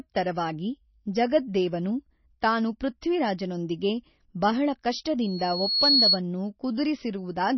ಪ್ರತ್ಯುತ್ತರವಾಗಿ, ಜಗದ್ದೇವನು ತಾನು ಪೃಥ್ವಿರಾಜನೊಂದಿಗೆ ಬಹಳ ಕಷ್ಟದಿಂದ ಒಪ್ಪಂದವನ್ನು ಕುದುರಿಸಿರುವುದಾಗಿ